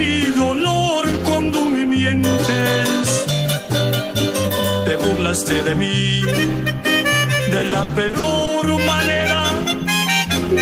ni dolor cuando me mientes. Te burlaste de mí de la peor manera.